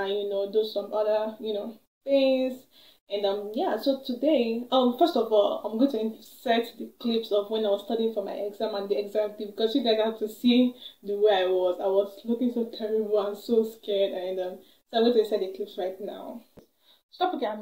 and you know do some other you know things and um, yeah, so today, um, first of all, I'm going to insert the clips of when I was studying for my exam and the exam clip because you guys have to see the way I was. I was looking so terrible and so scared, and um, so I'm going to insert the clips right now. Stop looking at